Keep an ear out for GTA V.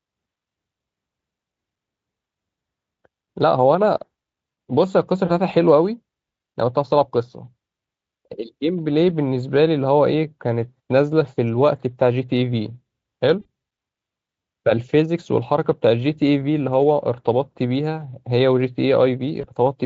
لا هو انا بص القصه بتاعتها حلوه قوي لو انت بتلعب قصه الجيم بلاي بالنسبه لي اللي هو ايه كانت نازله في الوقت بتاع جي تي اي في فالفيزيكس والحركه بتاع جي تي اي في اللي هو ارتبطت بيها هي وجي تي اي اي في ارتبطت